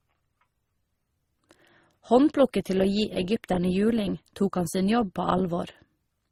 Håndplukket til å gi egypterne juling, tok han sin jobb på alvor.